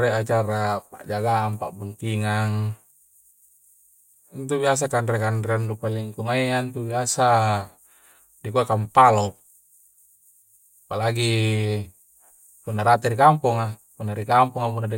rie acara pa'jaga pa'buntingang intu biasa kanre-kanrean ngu paling kungaea intu biasa kampalo. palagi punna rate ri kamponga punna rie kampongan punna di